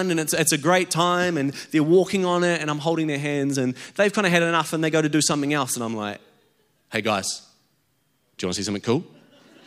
and it's, it's a great time and they're walking on it and I'm holding their hands and they've kind of had enough and they go to do something else and I'm like, hey guys, do you want to see something cool?